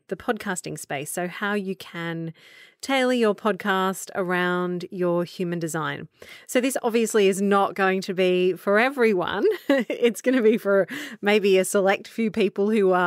the podcasting space. So, how you can tailor your podcast around your human design. So, this obviously is not going to be for everyone. it's going to be for maybe a select few people who are